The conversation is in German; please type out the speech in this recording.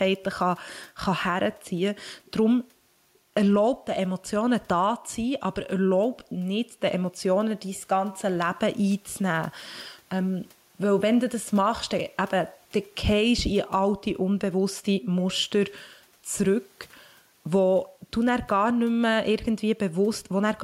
kann, kann herziehen kann. Darum erlaubt den Emotionen da zu sein, aber erlaubt nicht den Emotionen dein ganze Leben einzunehmen. Ähm, weil wenn du das machst, dann, eben, dann gehst in alte, unbewusste Muster zurück, wo du dann gar nicht mehr irgendwie bewusst, wo dann